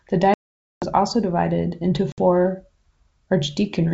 The diocese also divided into four archdeaconries,